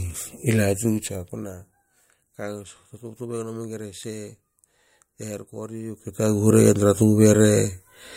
latu tsa kona hi tubtubei gnomenga rese te herko ri ko taguhu regen tra tu bere,